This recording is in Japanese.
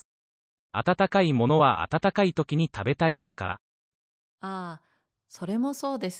温かいものは温かい時に食べたから。ああ、それもそうです